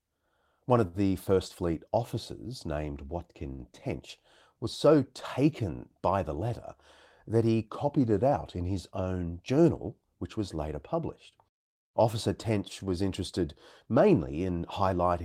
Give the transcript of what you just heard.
One of the First Fleet officers, named Watkin Tench, was so taken by the letter that he copied it out in his own journal, which was later published. Officer Tench was interested mainly in highlighting